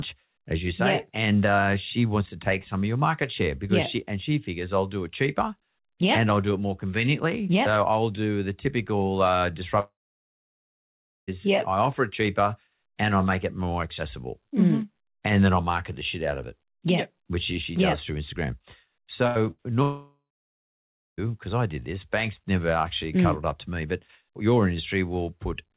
lunch as you say, yeah. and uh, she wants to take some of your market share because yeah. she and she figures I'll do it cheaper, yeah, and I'll do it more conveniently. Yeah. So I'll do the typical uh, disruptor is, yep. I offer it cheaper and I make it more accessible, mm-hmm. and then I'll market the shit out of it. Yeah, which she does yep. through Instagram. So normally you, because I did this, banks never actually mm. cuddled up to me, but your industry will put